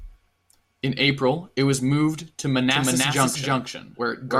In April, it was moved to Mannassas Junction, where it